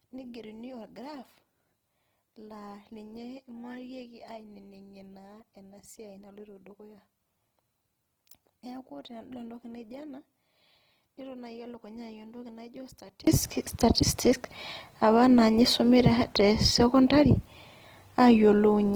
Nigeruni or graph, laninye ing'orieki aineneng'ie naa enasiai naloito dukuya. Neeku tenadol entoki naijo ena, nelo nai elukunya ai entoki naijo statistics, apa na ninye isumi te secondary, ayiolounye